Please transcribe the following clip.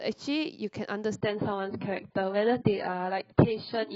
actually you can understand someone's character whether they are like patient